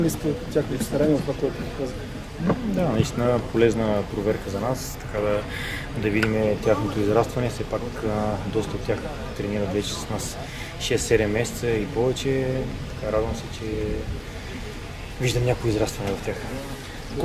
ли сте от тяхното старение, от това, което показах? Да, наистина полезна проверка за нас, така да, да видим тяхното израстване. Все пак а, доста от тях тренират вече с нас 6-7 месеца и повече. Така радвам се, че виждам някакво израстване в тях.